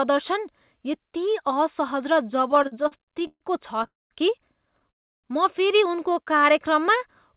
प्रदर्शन यति असहज र जबर्जस्तीको छ कि म फेरि उनको कार्यक्रममा